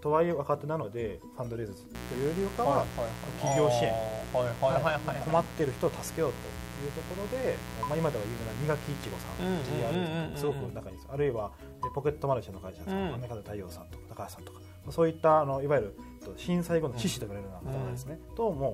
あ、とはいえ若手なのでファンドレーズというよりかは,、企業支援、困ってる人を助けようというところで、まあ、今では有名な三垣一ちさん GR とすごく仲いいですあるいはポケットマルシェの会社さん、うん、中田太陽さんとか高橋さんとかそういったあのいわゆると震災後の志士と言れるような方ですね、とも